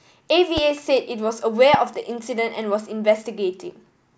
A V A said it was aware of the incident and was investigating